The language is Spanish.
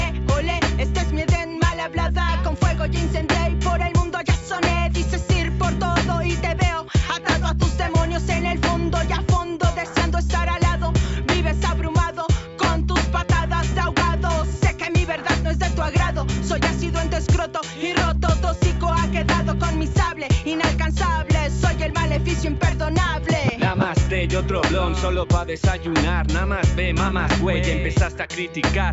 en tu y roto. tóxico ha quedado con mi sable. Inalcanzable, soy el maleficio imperdonable. Nada más. De yo otro blon solo pa' desayunar Nada más ve, mamás, güey, empezaste a criticar